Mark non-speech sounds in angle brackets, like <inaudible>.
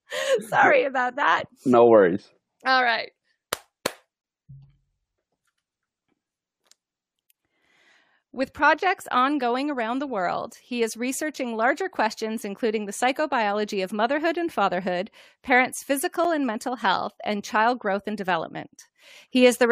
<laughs> Sorry about that. No worries. All right. With projects ongoing around the world, he is researching larger questions, including the psychobiology of motherhood and fatherhood, parents' physical and mental health, and child growth and development. He is the